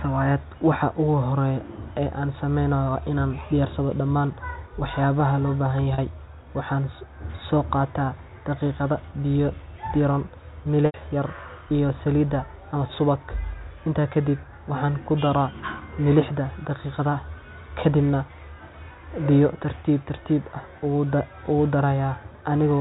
chapati, waxa ugu horreeya ee aan sameeyo waa in aan diyaarsho dhammaan waxyaabaha loo baahan yahay. Waxaan soo qaataa daqiiqda, biyo diirran, milix yar, iyo saliid ama subag. Intaa kadib, waxaan ku daraa milixda daqiiqda, kadibna biyo tartiib tartiib ah ugu darayaa anigoo